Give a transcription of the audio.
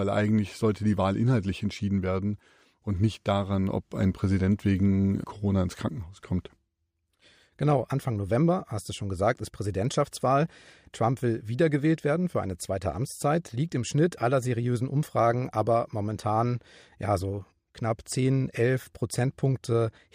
weil eigentlich sollte die Wahl inhaltlich entschieden werden und nicht daran, ob ein Präsident wegen Corona ins Krankenhaus kommt. Genau, Anfang November, hast du schon gesagt, ist Präsidentschaftswahl. Trump will wiedergewählt werden für eine zweite Amtszeit, liegt im Schnitt aller seriösen Umfragen aber momentan ja so knapp 10, 11 Prozentpunkte